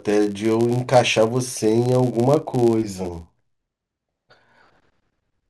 até de eu encaixar você em alguma coisa.